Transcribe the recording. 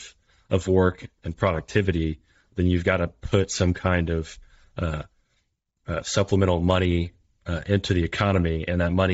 of work and productivity, then you've got to put some kind of uh, uh, supplemental money uh, into the economy, and that money